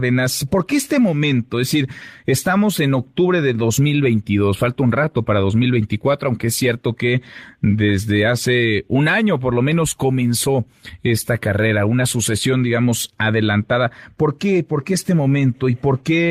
Cárdenas. ¿Por qué este momento? Es decir, estamos en octubre de 2022, falta un rato para 2024, aunque es cierto que desde hace un año por lo menos comenzó esta carrera, una sucesión, digamos, adelantada. ¿Por qué? ¿Por qué este momento? ¿Y por qué